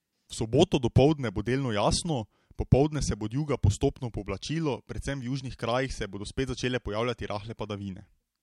V soboto dopoldne bo delno jasno, popoldne se bo od juga postopno pooblačilo, predvsem v južnih krajih se bodo spet pričele pojavljati rahle padavine.